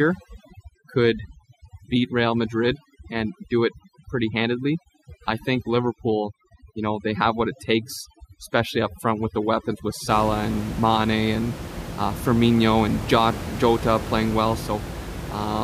year could beat Real Madrid and do it pretty handedly I think Liverpool, you know, they have what it takes, especially up front with the weapons with Salah and Mane and uh, Firmino and Jota playing well. So um,